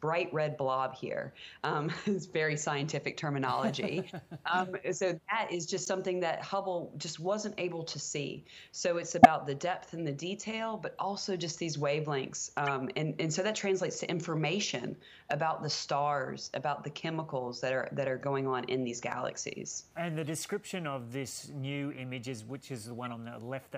bright red blob here. Um, it's very scientific terminology. um, so that is just something that Hubble just wasn't able to see. So it's about the depth and the detail, but also just these wavelengths. Um, and, and so that translates to information about the stars, about the chemicals that are that that are going on in these galaxies. And the description of this new images, which is the one on the left that